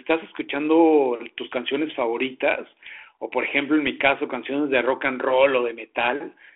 estás escuchando tus canciones favoritas, o por ejemplo en mi caso canciones de rock and roll o de metal,